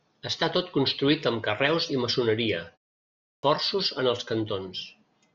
Està tot construït amb carreus i maçoneria, reforços en els cantons.